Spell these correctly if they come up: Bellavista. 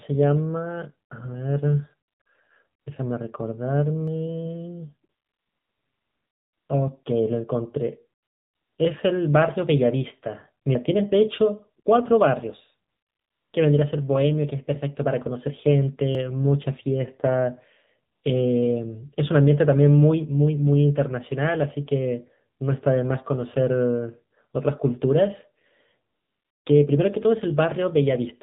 se llama? A ver. Déjame recordarme. Ok, lo encontré. Es el barrio Bellavista. Mira, tienes de hecho cuatro barrios, que vendría a ser Bohemio, que es perfecto para conocer gente, mucha fiesta. em, es un ambiente también muy, muy, muy internacional, así que no está de más conocer otras culturas. Que primero que todo es el barrio Bellavista,